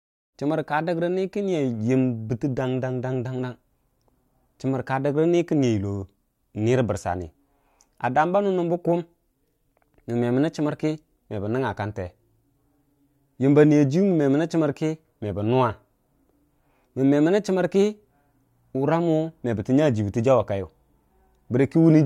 chəmər ka dəg ni kə a yən gani dang dang, chəmər ka dəgrəni kə a yullo ni rəbərsan a damba nənəm bə kuum mən memənə chəmər kə mebən nənya kante yəmba nyajilum mən memənə chəmər kə me bən nuwa mutən wura mu mebətə nja jii bətə jau a kayiyu bərəkə wuu